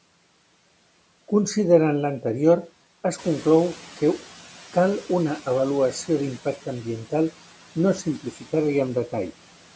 Considerant l'anterior, es conclou que cal una avaluació d'impacte ambiental no simplificada i amb detall.